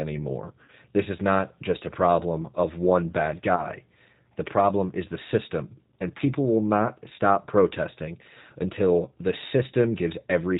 many more. This is not just a problem of one bad guy. The problem is the system, and people will not stop protesting until the system gives every